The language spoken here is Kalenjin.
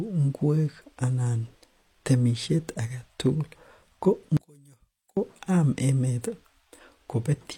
ingwek anan temisiet ake tugul, ko ngonyo ko yam emet ii kobetyo